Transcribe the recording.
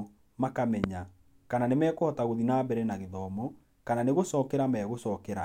makamenya kana nĩmekũhota gũthi nambere na gĩthomo kana nĩ gũcokera megũcokera